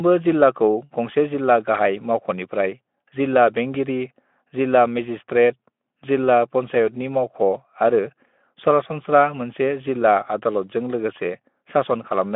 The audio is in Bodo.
जिल्लाखौ गंसे जिल्ला गाहाय मावख'निफ्राय जिल्ला बेंगिरि, जिल्ला मेजिस्ट्रेट, जिल्ला पंचायतनि मावख' आरो सरासनस्रा मोनसे जिल्ला आदालतजों लोगोसे सासन खालामनाय